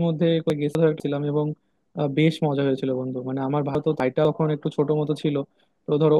মধ্যে কোথাও একটা গেছিলাম এবং আহ, বেশ মজা হয়েছিল বন্ধু মানে আমার ভাইটাও তো তখন একটু ছোট মতো ছিল তো ধরো